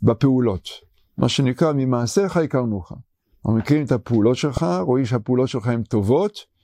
בפעולות. מה שנקרא, ממעשיך הכרנוך. אנחנו מכירים את הפעולות שלך, רואים שהפעולות שלך הן טובות,